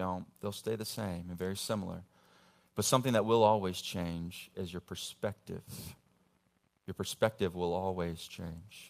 don't. They'll stay the same and very similar. But something that will always change is your perspective. Your perspective will always change.